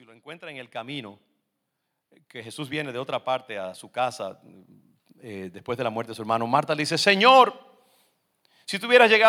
y lo encuentra en el camino, que Jesús viene de otra parte a su casa eh, después de la muerte de su hermano, Marta le dice, Señor, si tú hubieras llegado